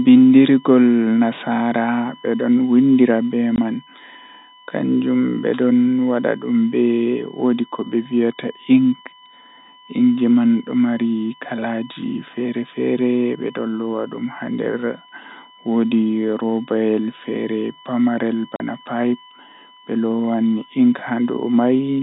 kambe